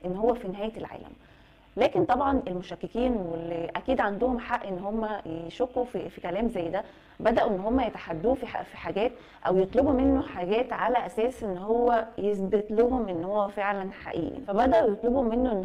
ان هو في نهايه العالم لكن طبعا المشككين واللي اكيد عندهم حق ان هم يشكوا في, في كلام زي ده بداوا ان هم يتحدوه في في حاجات او يطلبوا منه حاجات على اساس ان هو يثبت لهم ان هو فعلا حقيقي فبداوا يطلبوا منه ان